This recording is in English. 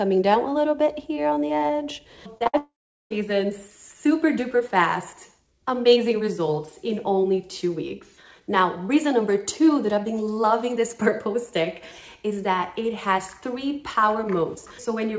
coming down a little bit here on the edge. That's reasons, super duper fast, amazing results in only two weeks. Now, reason number two that I've been loving this purple stick is that it has three power modes. So when you're